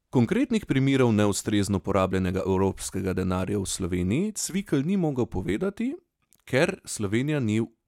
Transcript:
Konkretnih primerov neustrezno porabljenega evropskega denarja v Sloveniji Cvikl ni mogel povedati, ker Slovenija ni v